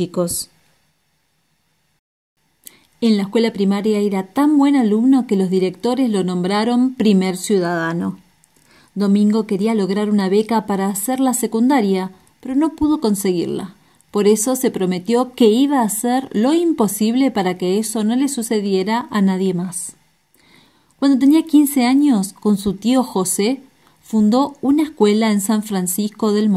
chicos. En la escuela primaria era tan buen alumno que los directores lo nombraron primer ciudadano. Domingo quería lograr una beca para hacer la secundaria, pero no pudo conseguirla. Por eso se prometió que iba a hacer lo imposible para que eso no le sucediera a nadie más. Cuando tenía 15 años, con su tío José, fundó una escuela en San Francisco del